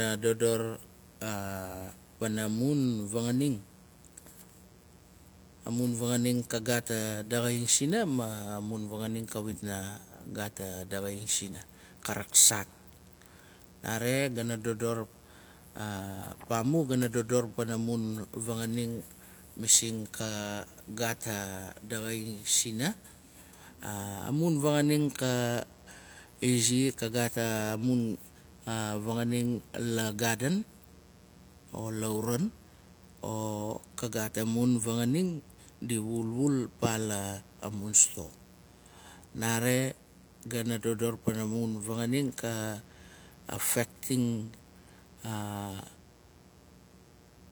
dodor wana mun vanganing. mun fanganing ka gaat a daxaing sina. ma mun fanganing kawit na gaat a daxaing sina. Ka raksaat! Nare gana dodor pamu gana dodor paina mun fanganing kamasing ka gaat a daxaing sina. Amun fanganing ka izi. ka gaat amun fanganing la gaden o la uran. O ka gaat fanganing di wulwul apa la sto. Nare gana dodor wana mun fanganing ka affektim